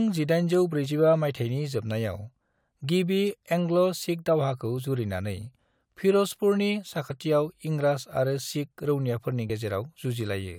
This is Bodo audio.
1845 माइथायनि जोबनायाव, गिबि आंग्ल-सिख दावहाखौ जुरिनानै, फिरोजपुरनि साखाथियाव इंराज आरो सिख रौनोयाफोरनि गेजेराव जुजिलायो।